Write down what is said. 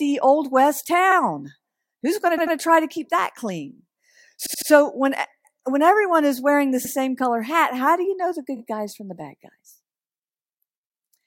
old west town. Who's going to try to keep that clean? So when when everyone is wearing the same color hat, how do you know the good guys from the bad guys?